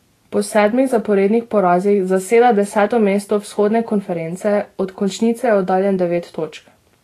Po sedmih zaporednih porazih zaseda deseto mesto vzhodne konference, od končnice je oddaljen devet točk.